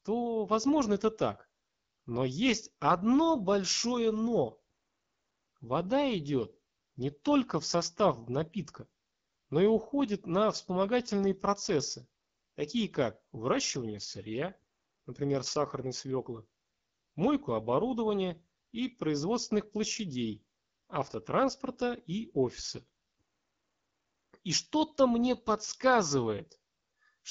то возможно это так. Но есть одно большое «но». Вода идет не только в состав напитка, но и уходит на вспомогательные процессы, такие как выращивание сырья, например, сахарной свеклы, мойку оборудования и производственных площадей, автотранспорта и офиса. И что-то мне подсказывает,